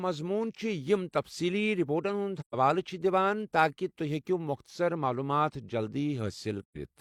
مَضموٗن چھِ یِم تفصییلی رپورٹن ہُنٛد حَوالہٕ چھِ دِوان، تاکہِ تُہۍ ہیٚکِو مۄختَصَر معلوٗمات جلدِی حٲصِل کٔرتھ۔